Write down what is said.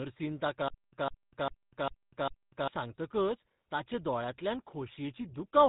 नर्सीन ताका सांगतकच ताच्या दोळ्यांतल्यान खोशयेचीं दुकां